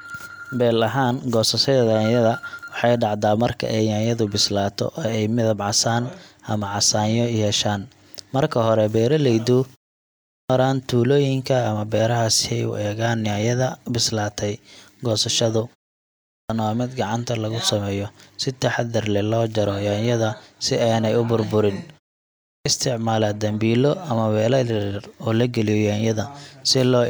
Beel ahaan, goosashada yaanyada waxay dhacdaa marka ay yaanyadu bislaato oo ay midab casaan ama casaanyo yeeshaan. Marka hore, beeraleydu maraan tuulooyinka ama beeraha si ay u eegaan yaanyada bislaatay. Goosashadu badan waa mid gacanta lagu sameeyo, si taxaddar leh loo jaro yaanyada si aanay u burburin. isticmaalaa dambiilo ama weelal yar yar oo la galiyo yaanyada, si loo